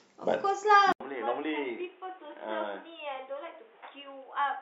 of course lah must have people to serve me ah I don't like to queue up